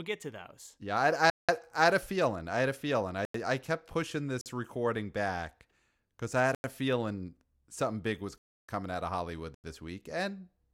get to those. Yeah, I, I, I had a feeling. I had a feeling. I, I kept pushing this recording back because I had a feeling something big was coming out of Hollywood this week, and